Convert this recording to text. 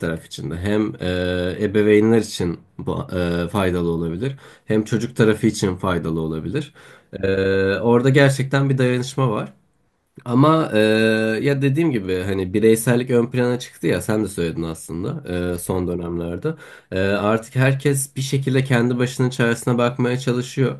taraf için de. Hem e, ebeveynler için bu, e, faydalı olabilir, hem çocuk tarafı için faydalı olabilir. Ee, orada gerçekten bir dayanışma var. Ama e, ya dediğim gibi hani bireysellik ön plana çıktı ya sen de söyledin aslında e, son dönemlerde. E, artık herkes bir şekilde kendi başının çaresine bakmaya çalışıyor.